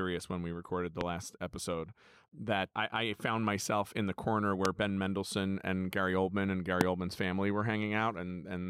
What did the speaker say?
delirious when we recorded the last episode, that I, I found myself in the corner where Ben Mendelsohn and Gary Oldman and Gary Oldman's family were hanging out, and and